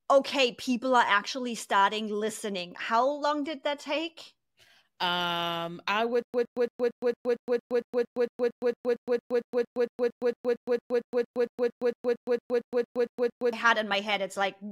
okay, people are actually starting listening. How long did that take? Um, I would had in my head. It's like